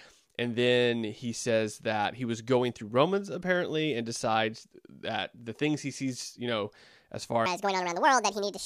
and then he says that he was going through Romans apparently and decides that the things he sees, you know, as far as going on around the world, that he needed to